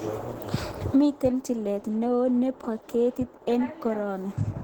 Mi tilet neo ne po ketik eng' koroni